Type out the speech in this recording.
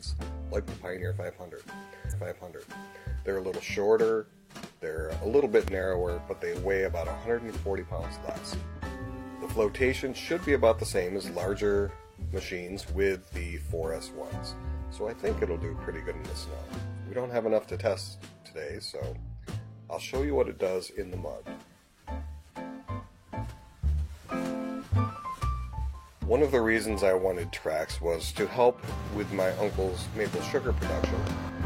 like the Pioneer 500. They're a little shorter, they're a little bit narrower, but they weigh about 140 pounds less. The flotation should be about the same as larger machines with the 4S ones. So I think it'll do pretty good in the snow. We don't have enough to test today, so I'll show you what it does in the mud. One of the reasons I wanted tracks was to help with my uncle's maple sugar production.